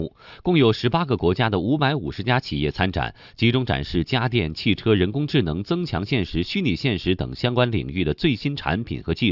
幕，共有十八个国家的五百五十家企业参展，集中展示家电、汽车、人工智能、增强现实、虚拟现实等相关领域的最新产品和技